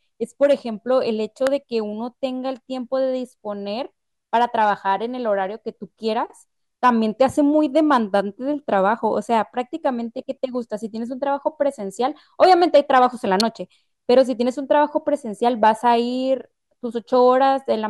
es, por ejemplo, el hecho de que uno tenga el tiempo de disponer para trabajar en el horario que tú quieras, también te hace muy demandante del trabajo. O sea, prácticamente, ¿qué te gusta? Si tienes un trabajo presencial, obviamente hay trabajos en la noche, pero si tienes un trabajo presencial, vas a ir tus ocho horas de la